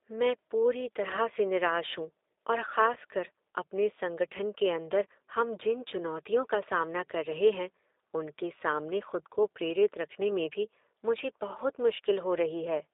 मैं पूरी तरह से निराश हूँ और खास कर अपने संगठन के अंदर हम जिन चुनौतियों का सामना कर रहे हैं उनके सामने खुद को प्रेरित रखने में भी मुझे बहुत मुश्किल हो रही है।